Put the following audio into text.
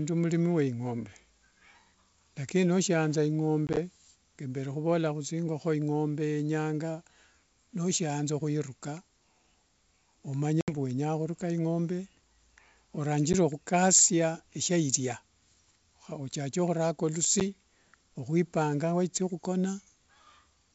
ndi murimi wa ingombe lakini noshianza ingombe mberi khuvola hu thingokho ingombe yenyanga noshianza khuiruka omanye mbu wenyanga khuruka oranjirire khukasia esyairia ochake khuraka lusi okhwipanga waitsia khukona